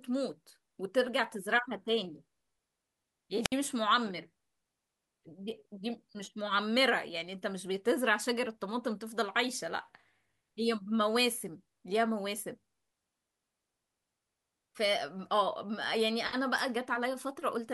وتموت وترجع تزرعها تاني يعني دي مش معمر دي, دي مش معمرة يعني انت مش بتزرع شجر الطماطم تفضل عايشة لا هي مواسم ليها مواسم ف اه م- يعني انا بقى جت عليا فترة قلت